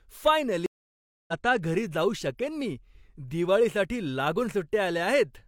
Finally आता घरी जाऊ शकेन मी. दिवाळीसाठी लागून सुट्ट्या आल्या आहेत.